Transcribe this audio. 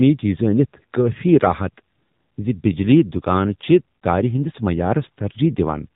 میج یہ زٲنِتھ کٲفی راحت ز بجلی دُکان چھ تارِ ہٕندِس معیارس ترجیح دوان۔